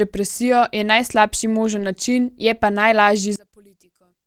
represijo je najslabši možen način, je pa najlažji za politiko.